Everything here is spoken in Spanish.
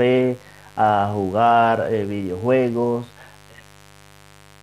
café, a jugar eh, videojuegos